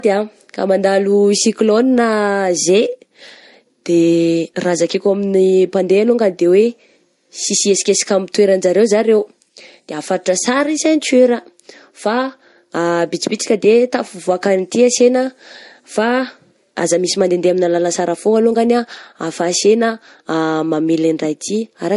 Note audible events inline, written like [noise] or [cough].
ah ka mandalo cyclone zay, de raha zakaiko amin'ny mpandeha alongany de hoe: sisy hiesikesika amin'ny toeran'ny zareo zareo, de afatotra sara i ceinture, fa [hesitation] bisibisika de tafavoaka an'ity ansena fa aza misy mandendeha amigna lalatsara foagna alongany ah ahafansena [hesitation] mamily an-draha ity araka